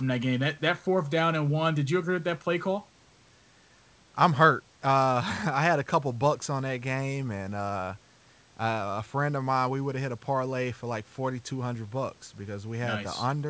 from that game? That that fourth down and one. Did you agree with that play call? I'm hurt. Uh, I had a couple bucks on that game, and uh, uh, a friend of mine, we would have hit a parlay for like forty two hundred bucks because we had nice. the under,